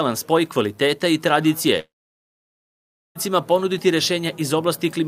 spoj kvaliteta i tradicije, korisnicima ponuditi rešenja iz oblasti